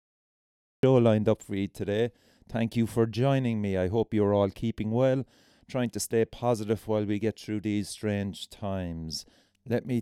show lined up for you today. Thank you for joining me. I hope you're all keeping well, trying to stay positive while we get through these strange times. Let me